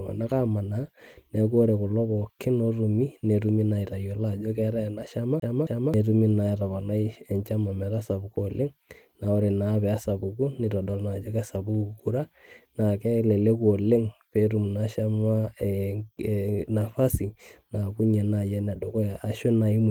tunganak amanaa neaku koree kulo pooki otoni netumi naa aitayiolo ajo keatai enashama netumii naa atamanai enashama meeta sapuk oleng naa oree naa pesapuku nitodulu naa ajo kesapuku kura naa kelelku oleng peetum inashama naii nafasi peaku ene dukuya arasho naimunye.